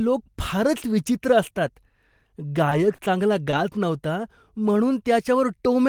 लोक फारच विचित्र असतात. गायक चांगला गात नव्हता म्हणून त्याच्यावर टोमॅटो